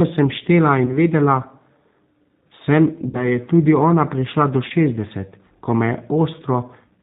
sem štela in vedela sem, je tudi ona prišla do šestdeset, ko me je ostro,